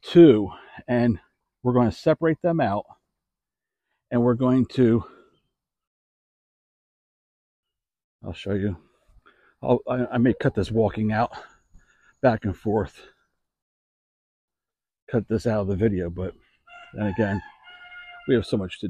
two, and we're going to separate them out, and we're going to. I'll show you. I'll, I, I may cut this walking out back and forth, cut this out of the video, but then again, we have so much to